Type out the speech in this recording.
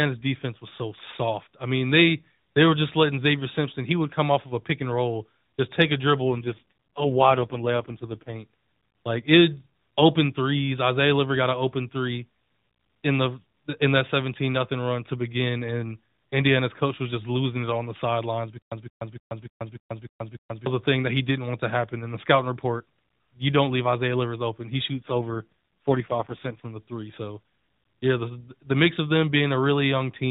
defense was so soft. I mean, they they were just letting Xavier Simpson. He would come off of a pick and roll, just take a dribble and just a wide open layup into the paint. Like it open threes. Isaiah Liver got an open three in the in that 17 nothing run to begin and Indiana's coach was just losing it on the sidelines was a thing that he didn't want to happen and the scouting report you don't leave Isaiah Livers open. He shoots over 45% from the three. So, yeah, the, the mix of them being a really young